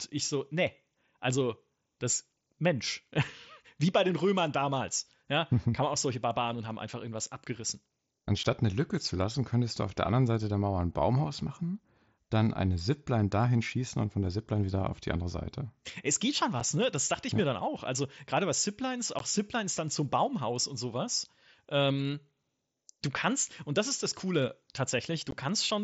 ich so, ne. Also, das Mensch. Wie bei den Römern damals. Ja, kamen auch solche Barbaren und haben einfach irgendwas abgerissen. Anstatt eine Lücke zu lassen, könntest du auf der anderen Seite der Mauer ein Baumhaus machen dann eine Zipline dahin schießen und von der Zipline wieder auf die andere Seite. Es geht schon was, ne? Das dachte ich ja. mir dann auch. Also gerade was Ziplines, auch Ziplines dann zum Baumhaus und sowas. Ähm, du kannst, und das ist das Coole tatsächlich, du kannst schon